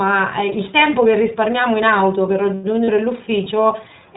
ma eh, il tempo che risparmiamo in auto per raggiungere l'ufficio